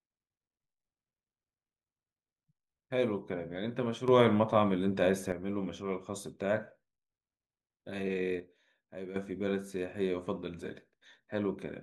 حلو الكلام يعني أنت مشروع المطعم اللي أنت عايز تعمله المشروع الخاص بتاعك هي- هيبقى في بلد سياحية يفضل ذلك حلو الكلام